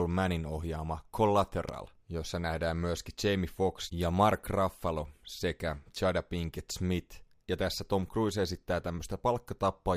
Mannin ohjaama Collateral, jossa nähdään myöskin Jamie Foxx ja Mark Ruffalo sekä Chada Pinkett Smith – ja tässä Tom Cruise esittää tämmöistä palkkatappajaa,